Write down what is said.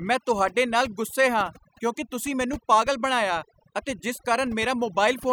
ਮੈਂ ਤੁਹਾਡੇ ਨਾਲ ਗੁੱਸੇ ਹਾਂ ਕਿਉਂਕਿ ਤੁਸੀਂ ਮੈਨੂੰ ਪਾਗ਼ਲ ਬਣਾਇਆ ਅਤੇ ਜਿਸ ਕਾਰਣ ਮੇਰਾ ਮੋਬਾਈਲ ਫੋਨ